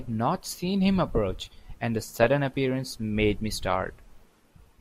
not seen him approach, and the sudden appearance made me start.